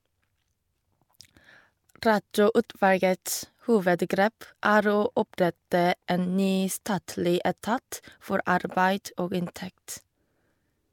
Rattsøutvalgets hovedgrep er å opprette en ny statlig etat for arbeid og inntekt.